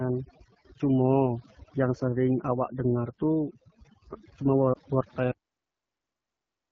cumo yang sering awak dengar tu cuma wortel